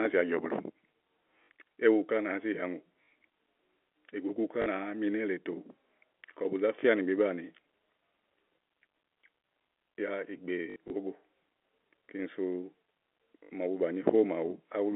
zi ajɔ̀ blù éwu ká nàáa zi yàa ùŋòò. ìgúgú ká nàáa mi nélée tòoò kɔ bu zá fía ni bìí banìi yá ígbè wòó go kíni sú màa bu bàni hó màawu áwùlù